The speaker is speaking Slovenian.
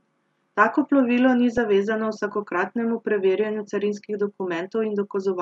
Tako plovilo ni zavezano vsakokratnemu preverjanju carinskih dokumentov in dokazovanju